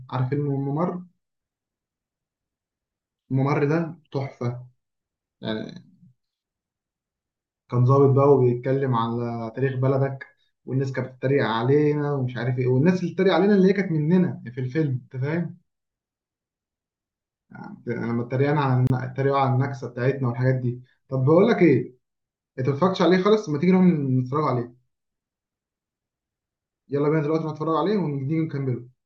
عارف فيلم ممر ممر ده تحفة يعني كان ظابط بقى وبيتكلم على تاريخ بلدك والناس كانت بتتريق علينا ومش عارف ايه والناس اللي بتتريق علينا اللي هي كانت مننا في الفيلم انت فاهم يعني لما اتريقنا على الن- اتريقوا على النكسه بتاعتنا والحاجات دي طب بقول لك ايه انت ما اتفرجتش عليه خالص ما تيجي نروح نتفرج عليه يلا بينا دلوقتي نتفرج عليه ونيجي نكمله